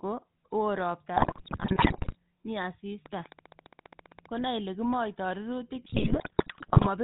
oo ropta alan mi asista, konoe olekimoito rurtikyik omobir